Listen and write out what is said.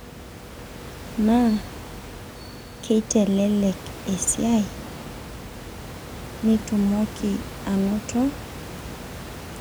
na kiteleek esiai nitumokibainoto